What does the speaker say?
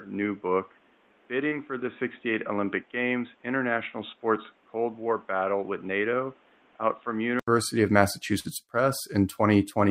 new book, bidding for the 68 Olympic Games, International Sports Cold War Battle with NATO, out from University of Massachusetts Press in 2021.